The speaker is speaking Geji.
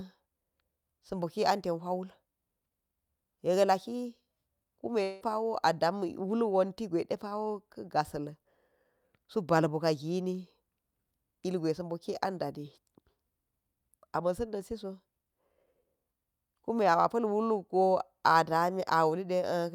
sa̱ boḵi an ten huiwul yek laki kumedepa̱ wo a ɗam wul wonti gwai ɗepa̱wo ka̱ ga̱sa̱l suk ba̱l buka̱ gin ilgwai sa̱ boki an da̱ni, ama̱sa̱n na̱ siso kume aba̱ pa̱l wulgo a ɗami a wulli ɗe, a